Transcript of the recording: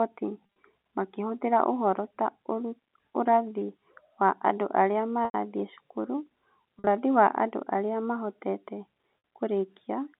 riboti makĩhũthĩra ũhoro ta ũrathi wa andũ arĩa marathiĩ cukuru, ũrathi wa andũ arĩa mahotete kũrĩkia,